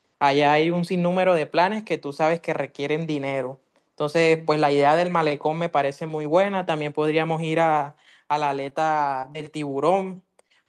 Allá hay un sinnúmero de planes que tú sabes que requieren dinero. Entonces, pues la idea del malecón me parece muy buena. También podríamos ir a, a la aleta del tiburón.